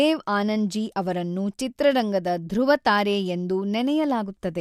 ದೇವ್ ಆನಂದ್ ಜಿ ಅವರನ್ನು ಚಿತ್ರರಂಗದ ಧೃುವತಾರೆ ಎಂದು ನೆನಯಲಾಗುತ್ತದೆ.